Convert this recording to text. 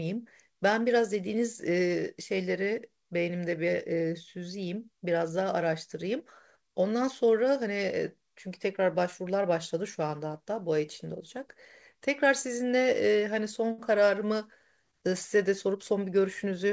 almayayım. Ben biraz dediğiniz e, şeyleri beynimde bir e, süzeyim biraz daha araştırayım. Ondan sonra hani e, çünkü tekrar başvurular başladı şu anda hatta bu ay içinde olacak. Tekrar sizinle e, hani son kararımı e, size de sorup son bir görüşünüzü